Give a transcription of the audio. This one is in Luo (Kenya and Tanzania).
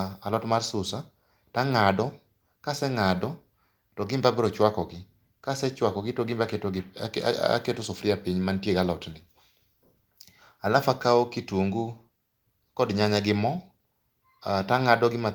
alot mar susa, ang'ado kaseng'ado to gin be abiro chuakogi. Kase chuakogi to gin be aketo gi piny aketo sufuria piny mantie gi alotni. Alafu akao kitungu kod nyanya gi mo to ang'ado gi